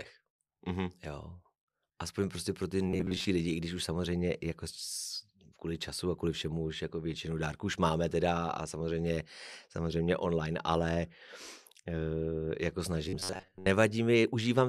Mm-hmm. Jo. Aspoň prostě pro ty nejbližší lidi, i když už samozřejmě jako kvůli času a kvůli všemu už jako většinu dárků už máme teda a samozřejmě, samozřejmě online, ale uh, Eh, jako snažím se. Nevadí mi, užívám